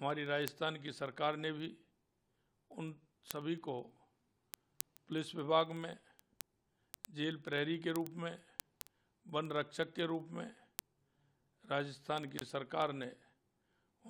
हमारी राजस्थान की सरकार ने भी उन सभी को पुलिस विभाग में जेल प्रहरी के रूप में वन रक्षक के रूप में राजस्थान की सरकार ने